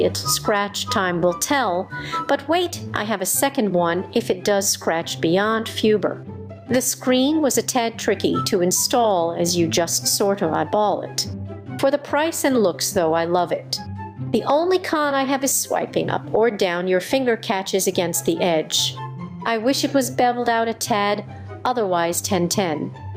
it scratch time will tell, but wait, I have a second one if it does scratch beyond Fuber. The screen was a tad tricky to install as you just sort of eyeball it. For the price and looks though, I love it. The only con I have is swiping up or down your finger catches against the edge. I wish it was beveled out a tad, otherwise 1010.